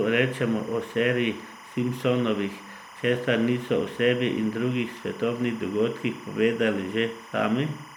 rečemo o seriji Simpsonovi, česar niso o sebi in drugih svetovnih dogodkih povedali že sami?